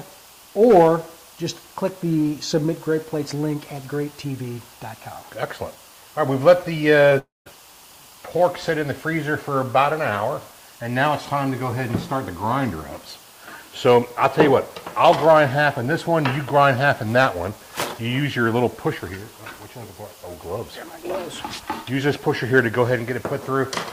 or just click the submit GratePlates link at gratetv.com. Excellent. All right, we've let the uh, pork sit in the freezer for about an hour, and now it's time to go ahead and start the grinder ups. So I'll tell you what, I'll grind half in this one, you grind half in that one. You use your little pusher here what you looking for? Oh, gloves. Yeah, my gloves. Use this pusher here to go ahead and get it put through.